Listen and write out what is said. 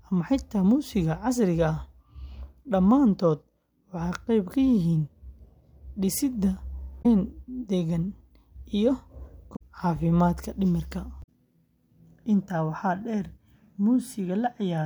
ama xitaa muusiga casriga ah, dhammaantood waxay qayb ka yihiin dhisidda dareen degan iyo caafimaadka dhimirka. Intaa waxaa dheer, muusiga la ciyaaro